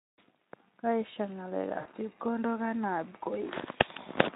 Kaesho ngalekab chepkondok ainabkoi